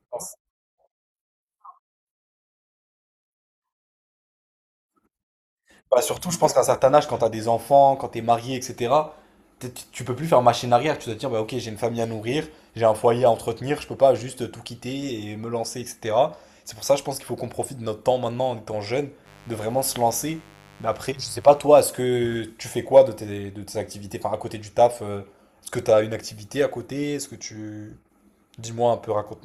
Bah, surtout, je pense qu'à un certain âge, quand t'as des enfants, quand t'es marié, etc., t'es- tu tu peux plus faire machine arrière. Tu dois te dire, bah, ok, j'ai une famille à nourrir, j'ai un foyer à entretenir, je peux pas juste tout quitter et me lancer, etc. C'est pour ça, je pense qu'il faut qu'on profite de notre temps maintenant en étant jeune, de vraiment se lancer. Mais après, je sais pas, toi, est-ce que tu fais quoi de tes, de tes activités? Enfin, à côté du taf, euh, est-ce que t'as une activité à côté? Est-ce que tu. Dis-moi un peu, raconte-moi